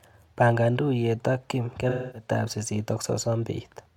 Pangan tuiyet ak Kim kebebertap sisit ak sosom bet.